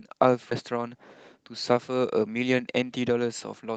Alfredo restaurant to suffer a million N T dollars of